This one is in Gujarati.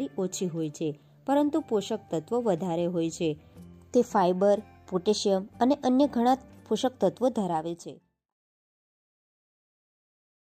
ઓછી હોય છે પરંતુ પોષક તત્વો વધારે હોય છે તે ફાઇબર પોટેશિયમ અને અન્ય ઘણા પોષક તત્વો ધરાવે છે આથી તે વજન ઘટાડવામાં ખૂબ ઉપયોગી